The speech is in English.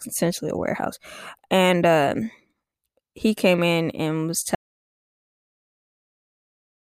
essentially a warehouse, and um, he came in and was telling